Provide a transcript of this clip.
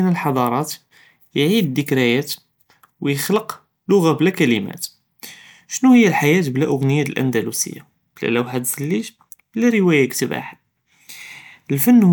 אלחד'רות יעיד אזדקריאת ו יכל'ק לוג'ה בלא קלימות, שנו היא אלחياة בלא אלאגניאת אלאנדלוסיה, בלא לוהאת אזזלי'ג, בלא רוואיה כתבע, אלפנ הוא